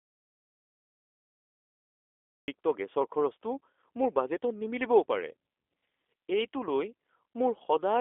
অতিৰিক্ত গেছৰ খৰচটো মোৰ বাজেটট নিমিলিবও পাৰে। এইটো লৈ মোৰ সদায়